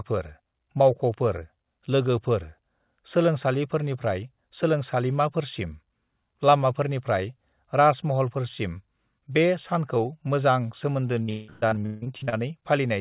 मावख'फोर, लोगोफोर, सोलोंसालिफोरनिफ्राय सोलोंसालिमाफोरसिम, लामाफोरनिफ्राय राजमहलफोरसिम बे सानखौ मोजां सोमोनदोनि गोदान मिजिं थिनानै फालिनाय